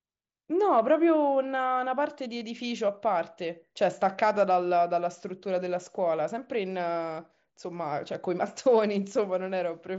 No, proprio una, una parte di edificio a parte, cioè staccata dalla dalla struttura della scuola, sempre in, eh, insomma, cioè coi mattoni, insomma, non era un